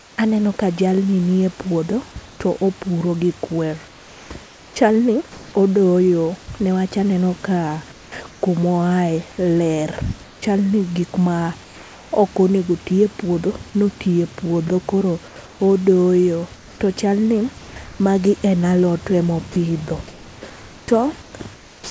Aneno ka jalni ni e puodho to opuro gi kwer, chal ni odoyo ne wacha aneno ka kuma oae ler chalni ni gik ma ok onego otwi e puodho ne otwi e puodho koro odoyo to chalni ni magi en alot ema opidho. To sa